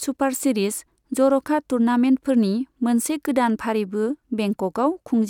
super series, जर'खा टुर्नामेन्टफोरनि मोनसे गोदान फारिबो बेंककआव